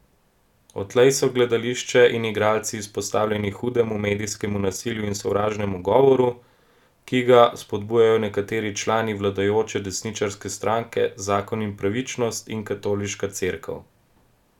Odtlej so gledališče in igralci izpostavljeni hudemu medijskemu nasilju in sovražnemu govoru, ki ga spodbujajo nekateri člani vladajoče desničarske stranke Zakon in pravičnost in Katoliška cerkev.